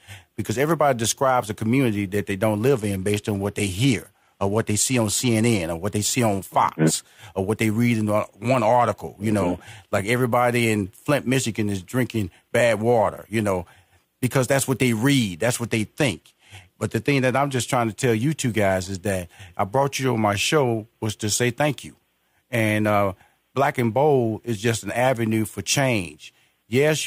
because everybody describes a community that they don't live in based on what they hear or what they see on CNN or what they see on Fox mm-hmm. or what they read in one article. You know, mm-hmm. like everybody in Flint, Michigan is drinking bad water, you know, because that's what they read, that's what they think. But the thing that I'm just trying to tell you two guys is that I brought you on my show was to say thank you. And uh, Black and Bold is just an avenue for change. Yes,